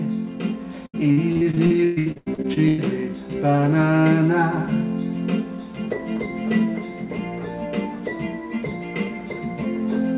easy with chili banana.